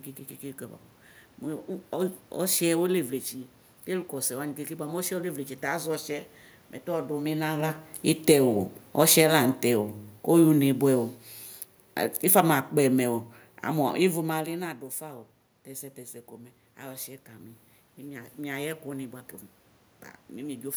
kekekeke kb mʋ mɛ ɔsiɛ olevletsi ta azɔ ɔsiɛ mɛtɔ dʋmi nayla itɛo ɔshiɛ lanʋ tɛo itɛo kɔyʋne bʋɛ ifamakpɛ mɛo amʋ wʋ mali nadʋfao tɛsɛ tɛsɛ komɛ ayɔ ɔsiɛ kami miayɛ ɛkʋnʋ bʋa bʋa komʋa mɛ miedzofʋe